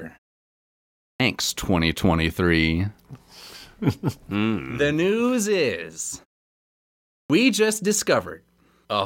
Thanks 2023. Hmm. The news is we just discovered a